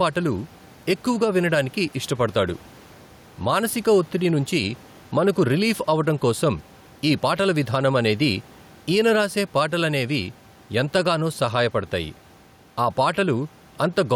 పాటలు ఎక్కువగా వినడానికి ఇష్టపడతాడు. మానసిక ఒత్తిడి నుంచి మనకు రిలీఫ్ అవ్వటం కోసం ఈ పాటల విధానం అనేది ఈయన రాసే పాటలనేవి ఎంతగానో సహాయపడతాయి. ఆ పాటలు అంత